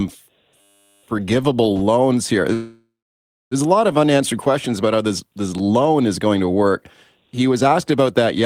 forgivable loans here. There's a lot of unanswered questions about how this, this loan is going to work. He was asked about that